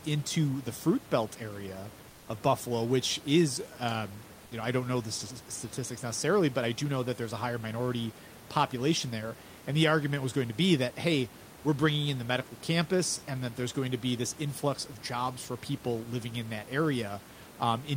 into the Fruit Belt area of Buffalo, which is um, you know, I don't know the st- statistics necessarily, but I do know that there's a higher minority population there. And the argument was going to be that, hey, we're bringing in the medical campus and that there's going to be this influx of jobs for people living in that area um, in